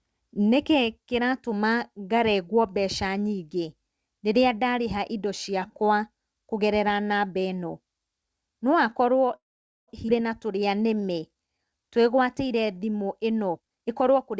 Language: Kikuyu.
Nĩkĩĩ kĩratũma ngarengwo mbeca nyingĩ rĩrĩa ndarĩha indo ciakwa kũgerera namba ĩno? No akorwo hihi kũrĩ na tũrĩanĩme twĩgwatĩire thimũ ĩno ĩkorwo kũrĩ